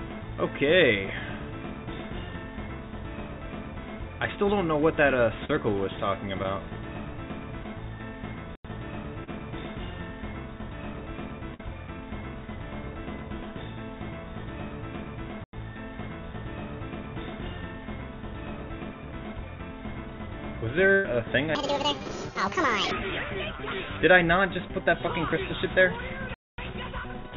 Okay. I still don't know what that uh, circle was talking about. Was there a thing I had to do over there? Oh, come on. Did I not just put that fucking crystal shit there?